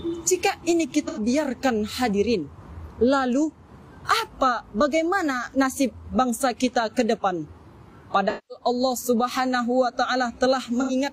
Jika ini kita biarkan hadirin, lalu apa bagaimana nasib bangsa kita ke depan? Padahal Allah Subhanahu wa taala telah mengingatkan